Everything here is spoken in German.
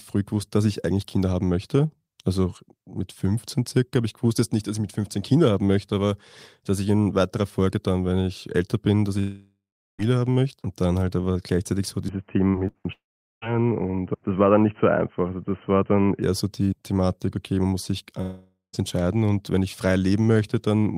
früh gewusst, dass ich eigentlich Kinder haben möchte. Also mit 15 circa habe ich gewusst, jetzt nicht, dass ich mit 15 Kinder haben möchte, aber dass ich in weiterer Folge dann, wenn ich älter bin, dass ich Familie haben möchte. Und dann halt aber gleichzeitig so dieses Thema mit dem Schwulsein und das war dann nicht so einfach. Also das war dann eher so die Thematik, okay, man muss sich eins entscheiden und wenn ich frei leben möchte, dann